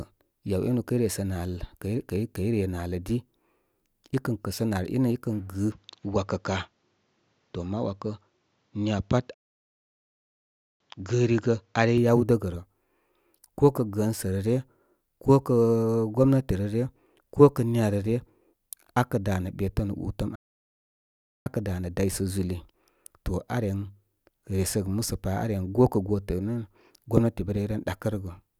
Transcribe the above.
yaw enu kəy resə nal lə kəy, kəy kəy re nal lə di. I kən kəsə nal inə i kən gɨ wakaka. To ma ‘wakə niya pat gərigə are yawdə yərə. Ko kə gəənsə rə ryə. Ko kə gomnati rə ryə, ko kə niya rə ryə. Akə dá nə ɓetəm nə útəm akə danə daysə zúli. To aren resə gə musəpa. Aren gokə gotə, gomnati bə re yeren ɗakə rəgə,